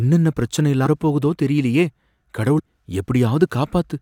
என்னென்ன பிரச்சனைலாம் வரப்போகுதோ தெரியலயே, கடவுளே! எப்படியாவது காப்பாத்து